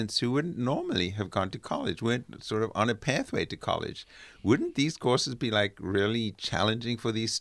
who wouldn't normally have gone to college, weren't sort of on a pathway to college. Wouldn't these courses be like really challenging for these